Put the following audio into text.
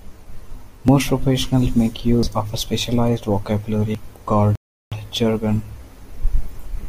Most professionals make use of a specialised vocabulary called jargon.